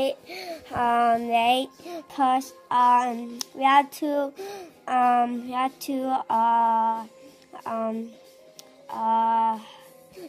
it um, late because um, we had to um, we had to uh, um, uh,